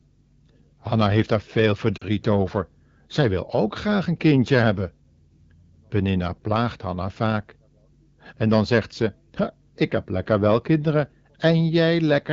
Hanna heeft daar veel verdriet over. Zij wil ook graag een kindje hebben. Peninna plaagt Hanna vaak. En dan zegt ze: Ik heb lekker wel kinderen en jij lekker